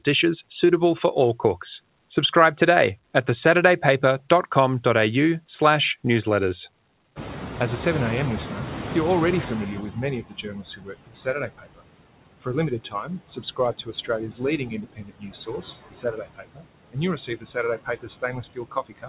dishes suitable for all cooks. Subscribe today at thesaturdaypaper.com.au slash newsletters. As a 7am listener, you're already familiar with many of the journalists who work for the Saturday paper. For a limited time, subscribe to Australia's leading independent news source, the Saturday paper, and you'll receive the Saturday paper's stainless steel coffee cup,